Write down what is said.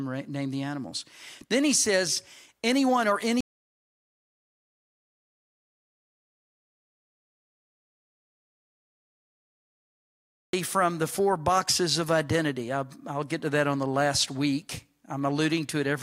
name the animals. Then he says, anyone or anything from the four boxes of identity, I'll, I'll, get to that on the last week. I'm alluding to it every